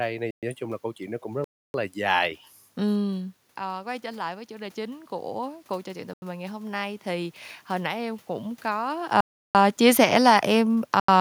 đây nên nói chung là câu chuyện nó cũng rất là dài ừ. À, quay trở lại với chủ đề chính của cuộc trò chuyện tụi mình ngày hôm nay thì hồi nãy em cũng có uh, chia sẻ là em uh, hiện đang học